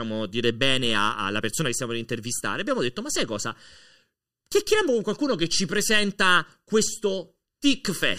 facciamo dire bene alla persona che stiamo per intervistare, abbiamo detto ma sai cosa? Chiacchieriamo con qualcuno che ci presenta questo TIC